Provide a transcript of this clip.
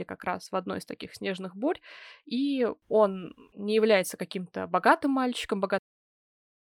как раз в одной из таких снежных бурь, и он не является каким-то богатым мальчиком, богатым